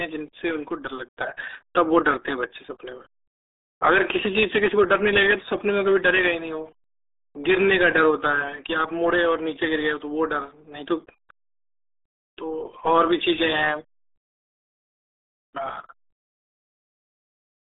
हैं जिनसे उनको डर लगता है तब वो डरते हैं बच्चे सपने में अगर किसी चीज से किसी को डर नहीं लगेगा तो सपने में कभी डरेगा ही नहीं वो गिरने का डर होता है कि आप मुड़े और नीचे गिर गए हो, तो वो डर नहीं तो तो और भी चीजें हैं हाँ,